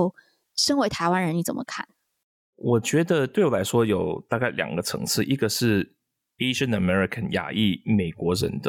身为台湾人，你怎么看？我觉得对我来说有大概两个层次，一个是 Asian American 亚裔美国人